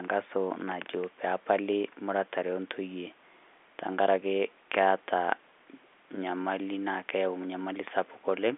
matangaso najo peepali muratare oontoyie tenkaraki keeta nyamali naa keyau nyamali sapuk oleng